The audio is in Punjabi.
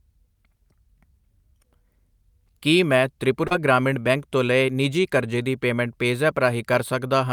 ਕੀ ਮੈਂ ਤ੍ਰਿਪੁਰਾ ਗ੍ਰਾਮੀਣ ਬੈਂਕ ਤੋਂ ਲਏ ਨਿੱਜੀ ਕਰਜ਼ੇ ਦੀ ਪੇਮੈਂਟ ਪੈਜ਼ੈਪ ਰਾਹੀਂ ਕਰ ਸਕਦਾ